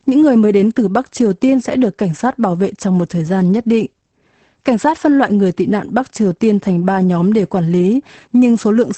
những người mới đến từ Bắc Triều Tiên sẽ được cảnh sát bảo vệ trong một thời gian nhất định. Cảnh sát phân loại người tị nạn Bắc Triều Tiên thành 3 nhóm để quản lý, nhưng số lượng